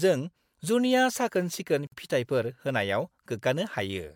जों जुनिया साखोन-सिखोन फिथायफोर होनायाव गोग्गानो हायो।